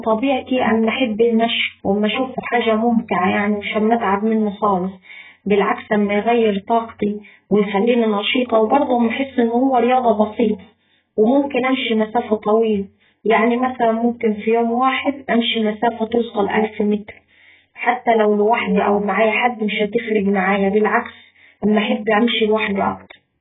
بطبيعتي أما أحب المشي وأما أشوفه حاجة ممتعة يعني ومش أما أتعب منه خالص، بالعكس أما يغير طاقتي ويخليني نشيطة وبرضه أما أحس إن هوه رياضة بسيطة، وممكن أمشي مسافة طويلة يعني مثلا ممكن في يوم واحد أمشي مسافة توصل ألف متر عادي حتى لوحدي أو معايا حد مش هتفرق معايا بالعكس أما أحب أمشي لوحدي أكتر.